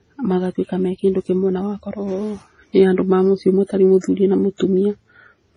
magatuĩka me kĩndũ kĩmwe. Na wakorwo nĩ andũ ma mũciĩ ũmwe tarĩu muthuri na mũtumia